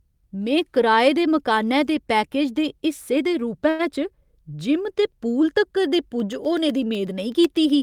में कराए दे मकानै दे पैकेज दे हिस्से दे रूपै च जिम ते पूल तक्कर दी पुज्ज होने दी मेद नेईं कीती ही।